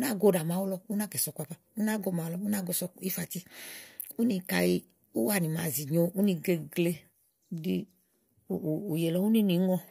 ná go ù ɖà mà màawu lɔ ú nà kɛ̀so ɔku aba ú náa go màawu lɔ ú ná goso ífati. Úni kàyi úwuni màa zì nyo, úni gegle ɖi ùye lɔ úni ìí ŋɔ,